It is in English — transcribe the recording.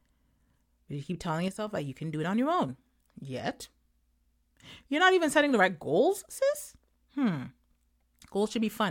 you keep telling yourself that you can do it on your own. Yet, you're not even setting the right goals, sis? Hmm. Goals should be fun,